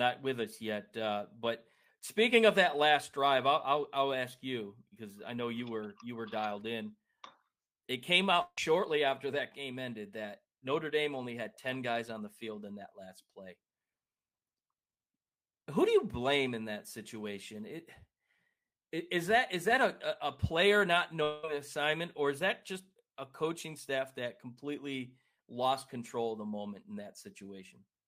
not with us yet. Uh, but speaking of that last drive, I'll, I'll, I'll ask you because I know you were you were dialed in. It came out shortly after that game ended that Notre Dame only had ten guys on the field in that last play. Who do you blame in that situation? It is that is that a, a player not knowing the assignment, or is that just a coaching staff that completely lost control of the moment in that situation?